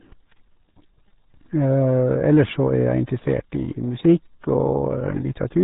Ellers så er jeg interessert i musikk og litteratur.